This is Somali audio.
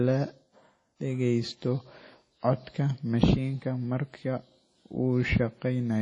la dhegeysto codka mashiinka marka uu shaqeynayo